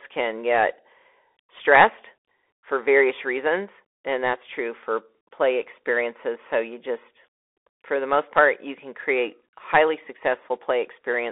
can get stressed for various reasons. And that's true for play experiences. So you just, for the most part, you can create highly successful play experience